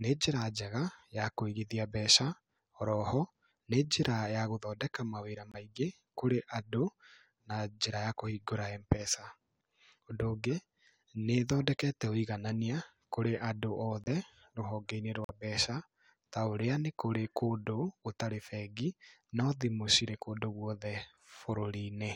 Nĩ njĩra njega ya kũigithia mbeca, oroho, nĩ njĩra njega ya gũthondeka mawĩra maingĩ kũrĩ andũ, na njĩra ya kũhingũra M-pesa. Ũndũ ũngĩ, nĩ ĩthondekete ũiganania kũrĩ andũ othe, rũhonge-inĩ rwa mbeca, taũrĩa nĩkũrĩ kũndũ gũtarĩ bengi, nothimũ ciĩkũndũ guothe bũrũri-inĩ.